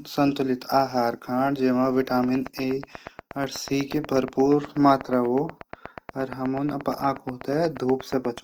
संतुलित आहार खाण जैमा वह विटामिन सी की भरपूर मात्रा हो। अर हमन अपड आंखो थै धूप से बचाण